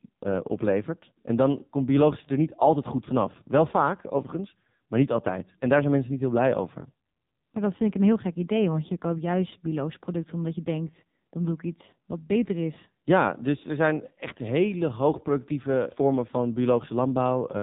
eh, oplevert. En dan komt biologisch er niet altijd goed vanaf. Wel vaak, overigens, maar niet altijd. En daar zijn mensen niet heel blij over. Maar dat vind ik een heel gek idee, want je koopt juist biologisch producten omdat je denkt, dan doe ik iets wat beter is. Ja, dus er zijn echt hele hoogproductieve vormen van biologische landbouw, uh,